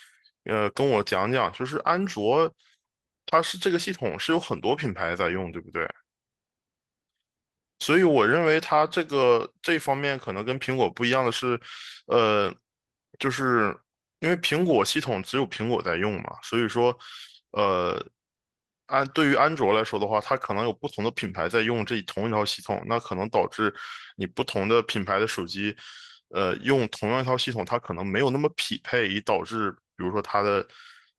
呃跟我讲讲，就是安卓，它是这个系统是有很多品牌在用，对不对？所以我认为它这个这方面可能跟苹果不一样的是，呃，就是因为苹果系统只有苹果在用嘛，所以说，呃，安对于安卓来说的话，它可能有不同的品牌在用这同一套系统，那可能导致你不同的品牌的手机，呃，用同样一套系统，它可能没有那么匹配，以导致比如说它的，